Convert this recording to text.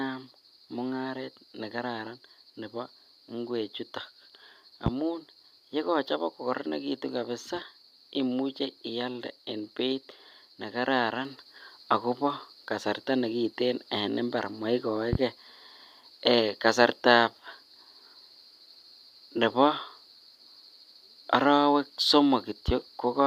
inaam mung'aret nekararan nebo ing'we chuton amun yekochobok ko koronekitu kabisaa imuche ialde en beit nekararan akobo kasarta nekiten en imbar moikoeke, kasartab nebo orowek somok kityo